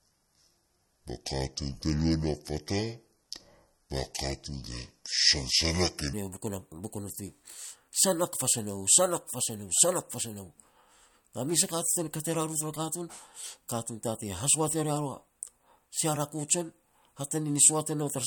ba katun te lu e na pata, ba katun te sansanak e ne nou bukun u tui. Sanak pas e nou, sanak pas e nou, sanak pas e nou. Na mes a ka te tuan kat e ria ru tara katun, katun tatei hasoat e ria ru sia rako jen, hatane ni soat e nou